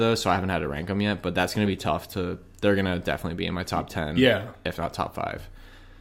those, so I haven't had to rank them yet. But that's gonna be tough to. They're gonna definitely be in my top ten. Yeah, if not top five.